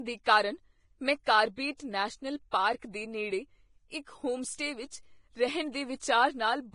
ਦੇ ਕਾਰਨ ਮੈਂ ਕਾਰਬੇਟ ਨੈਸ਼ਨਲ ਪਾਰਕ ਦੇ ਨੇੜੇ ਇੱਕ ਹੋਮਸਟੇ ਵਿੱਚ ਰਹਿਣ ਦੇ ਵਿਚਾਰ ਨਾਲ